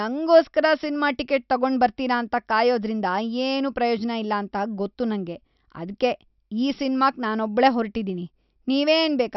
ನಂಗೋಸ್ಕರ cinema ticket ತಗೊಂಡ್ಬರ್ತೀರ ಅಂತ ಕಾಯೋದ್ರಿಂದ ಏನೂ ಪ್ರಯೋಜ್ನ ಇಲ್ಲಾಂತ ಗೊತ್ತು ನಂಗೆ. ಅದ್ಕೆ ಈ ಸಿನ್ಮಾಕ್ ನಾನೊಬ್ಳೇ ಹೊರ್ಟಿದೀನಿ, ನೀವ್‌ ಏನ್‌